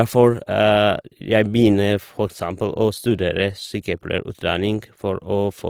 Derfor jeg begynner for eksempel å studere sykepleierutdanning for å få